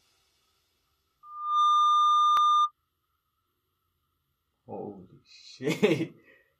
do this? Holy shit.